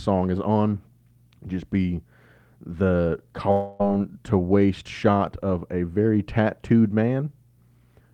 song is on just be the collarbone to waist shot of a very tattooed man.